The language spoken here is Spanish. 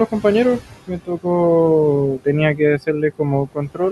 los compañeros. Me tocó, tenía que hacerle como